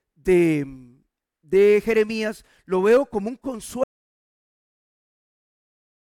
de, Jeremías, lo veo como un consuelo.